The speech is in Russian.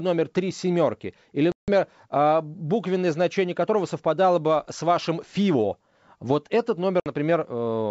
номер три семерки или номер, а, буквенное значение которого совпадало бы с вашим ФИО, вот этот номер, например, э,